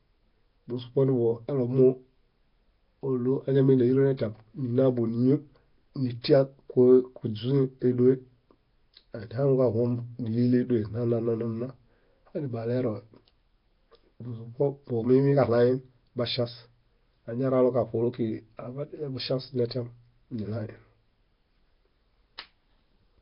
busupo núḃuelomoo oɭum áñameiniairo netiam ninaḃo níñol nitiakũ kuźĩ édoe. Anihaŋuġahuõṗ nílileedoe nnananana hanibaleroẽ. Busupo bomimiġaɭayen baŝias. Añaraloġaṗuolo kíġi aḃanileḃuŝias netiam, niɭayen.